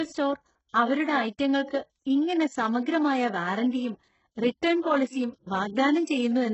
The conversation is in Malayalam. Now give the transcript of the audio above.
സ്റ്റോർ അവരുടെ ഐറ്റങ്ങൾക്കു ഇങ്ങനെ സമഗ്രമായ വാറന്‍റിയും റിട്ടേൺ പോളിസിയും വാഗ്ദാനം ചെയ്യുന്നു